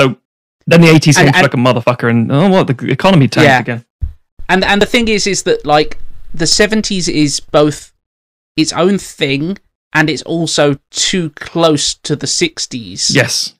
so then the 80s seems like a motherfucker, and oh, what? The economy tanked yeah. again. And and the thing is, is that like the 70s is both its own thing and it's also too close to the 60s yes